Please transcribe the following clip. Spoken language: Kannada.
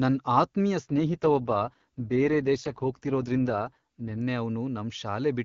ನನ್ ಆತ್ಮೀಯ ಸ್ನೇಹಿತ ಒಬ್ಬ ಬೇರೆ ದೇಶಕ್ ಹೋಗ್ತಿರೋದ್ರಿಂದ ನೆನ್ನೆ ಅವ್ನು ನಮ್ ಶಾಲೆ